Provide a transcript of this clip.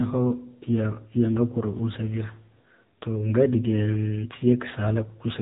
niho ya, ya nga kur usa biya to nga dingen tsiya kiss halak usa.